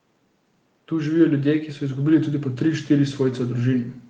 Tu živijo ljudje, ki so izgubili tudi po tri, štiri svojce v družini.